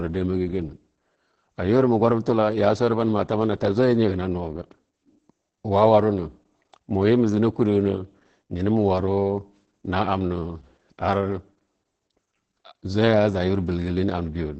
dandega ne baba yora gwaram thela ya suwa de bana ma tama na ta zwai ye ni haga na nuwuga wa war ukma ye a je kuriwa ne ya na ma warwe zwaiya a ja yore na amnanah a jore bilgale na ne ammna biyona